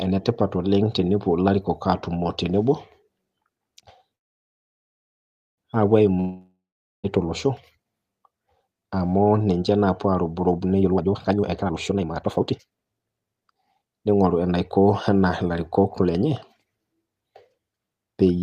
enetipata naa tenepuo ilarikok atumo tenebo apuo aimaki naret olosho ,amu ninche naa opuo arubrub neyiolou ajo kainyoo egira loshon aimaa tofauti ,neingoru enaikoni ena larikok lenye peyie